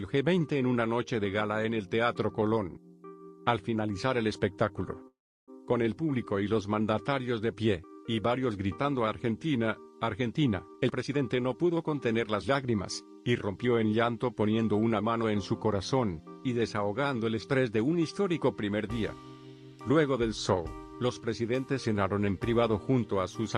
G20 en una noche de gala en el Teatro Colón. Al finalizar el espectáculo, con el público y los mandatarios de pie, y varios gritando Argentina, Argentina, el presidente no pudo contener las lágrimas, y rompió en llanto poniendo una mano en su corazón, y desahogando el estrés de un histórico primer día. Luego del show, los presidentes cenaron en privado junto a sus